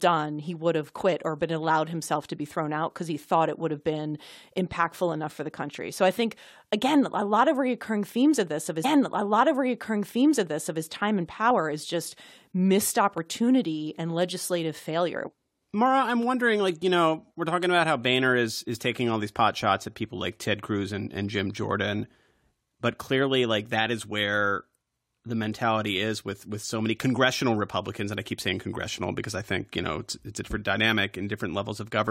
done, he would have quit or been allowed himself to be thrown out out because he thought it would have been impactful enough for the country. So I think, again, a lot of recurring themes of this, of his time in power, is just missed opportunity and legislative failure. Mara, I'm wondering, like, you know, we're talking about how Boehner is is taking all these pot shots at people like Ted Cruz and, and Jim Jordan, but clearly, like, that is where the mentality is with with so many congressional Republicans, and I keep saying congressional because I think you know it's, it's a different dynamic in different levels of